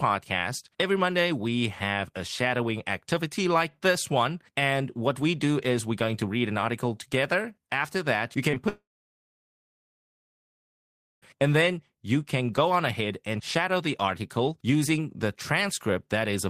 podcast, every Monday we have a shadowing activity like this one. And what we do is we're going to read an article together. After that, you can put and then you can go on ahead and shadow the article using the transcript that is